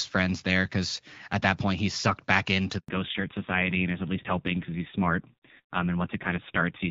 friends there because at that point he's sucked back into Ghost Shirt Society and is at least helping because he's smart. Um, and once it kind of starts, he's